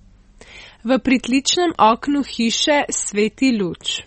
V pritličnem oknu hiše sveti luč.